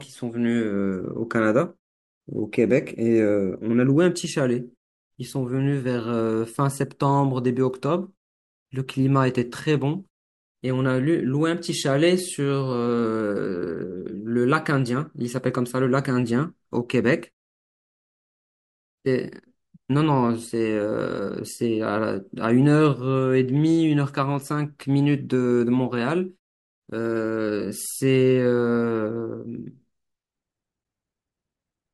qui sont venus euh, au Canada, au Québec, et euh, on a loué un petit chalet. Ils sont venus vers euh, fin septembre, début octobre. Le climat était très bon. et on a lu- loué un petit chalet sur euh, le lac Indien. Il s'appelle comme ça, le lac Indien, au Québec. Et- non, non, c'est euh, c'est à, à une heure euh, et demie, une heure quarante-cinq minutes de, de Montréal. Euh, c'est, euh,